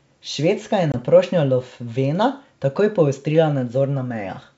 Švedska je na prošnjo Lofvena takoj poostrila nadzor na mejah.